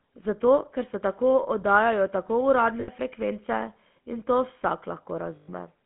Zato ker se tako oddajajo tako uradne frekvence in to vsak lahko razume.